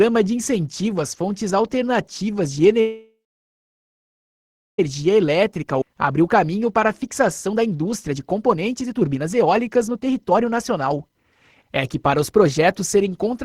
de Incentivo às Fontes Alternativas de Energia Elétrica, o abriu caminho para a fixação da indústria de componentes e turbinas eólicas no território nacional é que para os projetos serem